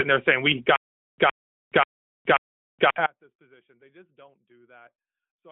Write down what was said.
there saying, we got at